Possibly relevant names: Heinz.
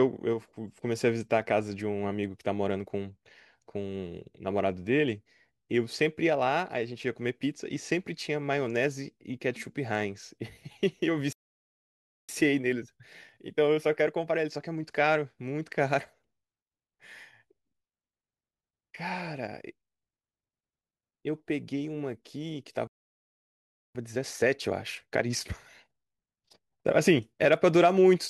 eu, eu comecei a visitar a casa de um amigo que tá morando com, com o namorado dele, eu sempre ia lá, aí a gente ia comer pizza e sempre tinha maionese e ketchup Heinz. E eu viciei neles. Então eu só quero comprar eles, só que é muito caro, muito caro. Cara, eu peguei uma aqui que tava 17, eu acho. Caríssimo. Assim, era pra durar muito,